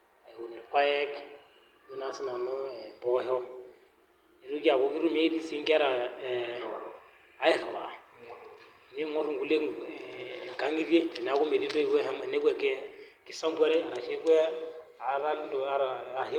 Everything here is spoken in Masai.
awun irpaek mboshok nitoki aku kitumiai enkera airiwa ning'or enkulie enkangitie teneku metii entoyiwuo tenepuo biasharani ninguarie